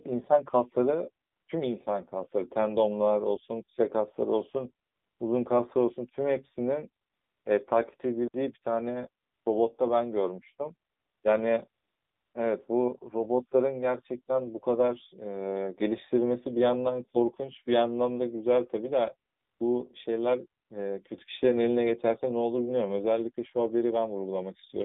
insan kasları tüm insan kasları tendonlar olsun, kısa kaslar olsun, uzun kaslar olsun tüm hepsinin e, taklit edildiği bir tane robotta ben görmüştüm. Yani Evet, bu robotların gerçekten bu kadar e, geliştirmesi bir yandan korkunç, bir yandan da güzel tabii de bu şeyler e, kötü kişilerin eline geçerse ne olur bilmiyorum. Özellikle şu haberi ben vurgulamak istiyorum.